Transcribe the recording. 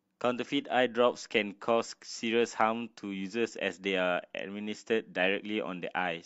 counterfeit eye drops can cause serious harm to users as they are administered directly on the eyes